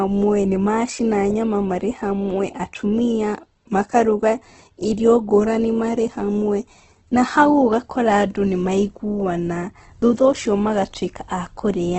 hamwe, nĩ macina nyama marĩ hamwe, atumia makaruga irio ngũrani marĩ hamwe, na hau ũgakora andũ nĩmaiguana. Thutha ũcio mgatuĩka a